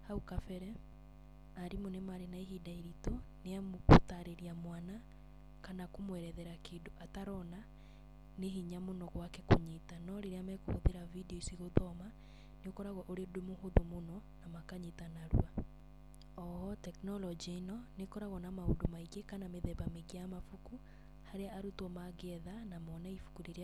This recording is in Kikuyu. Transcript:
Hau kabere arimũ nĩ marĩ na ihinda iritũ nĩ amu gũtarĩria mwana kana kũmwerethera kĩndũ atarona, nĩ hinya mũno gwake kũnyita, no rĩrĩa mekũhũthĩra bindiũ ici gũthoma, nĩ ũkoragwo ũrĩ ũndũ mũhũthũ mũno, na makanyita narua, o ho tekinoronjĩ ĩno, nĩ ĩkoragwo na maũndũ maingĩ kana mĩthemba mĩingĩ ya mabuku, harĩa arutwo mangĩetha kana mone ibuku